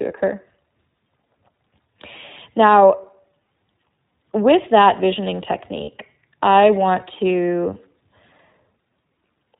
occur. Now, with that visioning technique, I want to